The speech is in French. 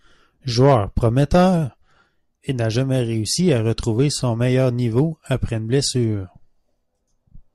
Joueur prometteur, il n'a jamais réussi à retrouver son meilleur niveau après une blessure.